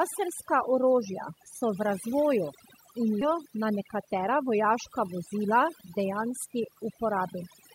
Laserska orožja so v razvoju in jih na nekatera vojaška vozila v dejanski uporabi.